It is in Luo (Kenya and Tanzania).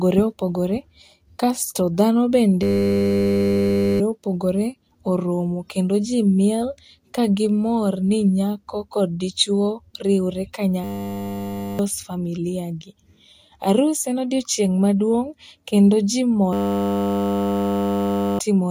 opogore, kasto dhano bende opogore oromo kendo ji miel ka gimor ni nyako kod dichuwo riwore kanyakla, gilos familia gi. Arus en odiochieng' maduong',kendo ji mor matimore